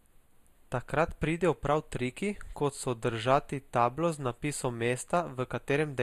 Takrat pridejo prav triki, kot so držati tablo z napisom mesta, v katerem